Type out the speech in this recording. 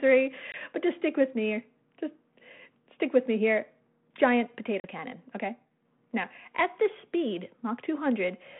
but just stick with me. Just stick with me here. Giant potato cannon, okay? Now, at this speed, Mach 200,